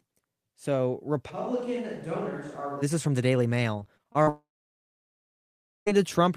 So Republican donors are. This is from the Daily Mail. Are to Trump